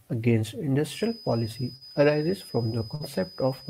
against industrial policy arises from the concept of government